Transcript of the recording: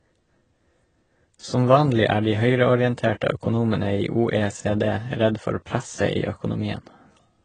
Som vanlig er de høyreorienterte økonomene i OECD redd for «presset» i økonomien.